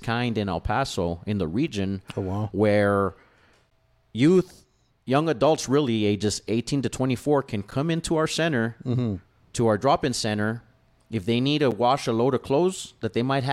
kind in El Paso in the region oh, wow. where youth young adults, really ages 18 to 24, can come into our center, mm-hmm. to our drop in center. If they need to wash a load of clothes that they might